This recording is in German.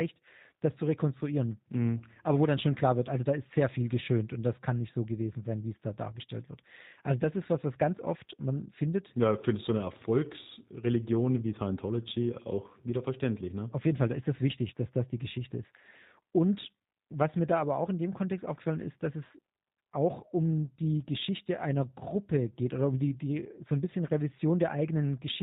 leicht, das zu rekonstruieren. Mhm. Aber wo dann schon klar wird, also da ist sehr viel geschönt und das kann nicht so gewesen sein, wie es da dargestellt wird. Also das ist was, was ganz oft man findet. Ja, für so eine Erfolgsreligion wie Scientology auch wieder verständlich, ne? Auf jeden Fall, da ist es das wichtig, dass das die Geschichte ist. Und was mir da aber auch in dem Kontext aufgefallen ist, dass es auch um die Geschichte einer Gruppe geht oder um die, die so ein bisschen Revision der eigenen Geschichte